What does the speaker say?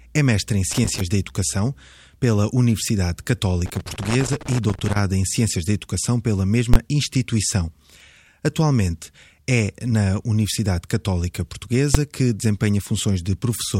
É mestre em Ciências da Educação pela Universidade Católica Portuguesa e doutorada em Ciências da Educação pela mesma instituição. Atualmente é na Universidade Católica Portuguesa que desempenha funções de professora